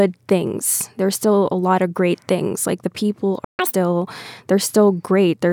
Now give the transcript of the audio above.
good things. There's still a lot of great things. Like the people are still, they're still great. They're